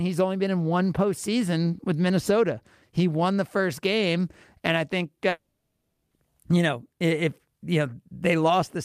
he's only been in one postseason with Minnesota. He won the first game, and I think you know if you know they lost the